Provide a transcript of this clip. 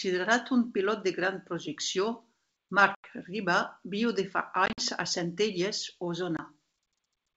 Considerat un pilot de gran projecció, Marc Riba viu de fa anys a Centelles, Osona.